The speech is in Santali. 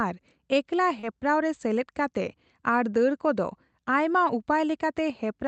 ᱟᱨ ᱮᱠᱞᱟ ᱦᱮᱯᱨᱟᱣ ᱨᱮ ᱥᱮᱞᱮᱫ ᱠᱟᱛᱮ, ᱟᱨ ᱫᱟᱹᱲ ᱠᱚᱫᱚ ᱟᱭᱢᱟ ᱩᱯᱟᱹᱭ ᱞᱮᱠᱟᱛᱮ ᱦᱮᱯᱮᱨᱟᱣ